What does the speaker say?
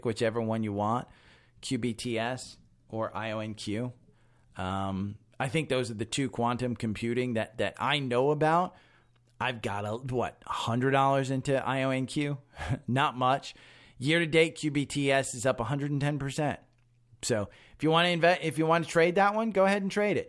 whichever one you want, QBTS or IONQ. Um, I think those are the two quantum computing that that I know about. I've got a what hundred dollars into IONQ, not much. Year to date, QBTS is up 110 percent. So if you want to invest, if you want to trade that one, go ahead and trade it.